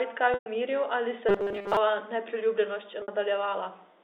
kaj umiril ali se bo njegova nepriljubljenost še nadaljevala?